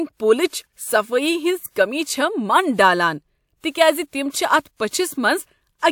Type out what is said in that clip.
پولٕچہ صفٲیی ہنٛز کٔمی چھےٚ من ڈالان تکیاز تم چھ اتھ پٔچھس منٛز